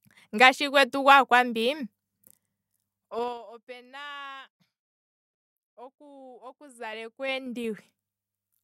ngaashi gwetu gwaakwambi, opuna opuna ngaashi okuza lekwa eendiwi,